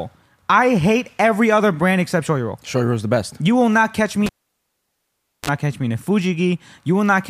I hate every other brand except Shoyoroll. Show Your Roll's the best. You will not catch me not catch me in a Fuji gi. You will not